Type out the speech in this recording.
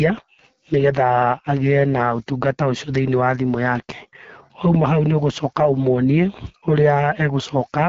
nĩgetha agĩe na ũtungata ũcio thĩiniĩ wa thimũ yake. Wauma hau nĩ ũgũcoka ũmuonie ũrĩa egũcoka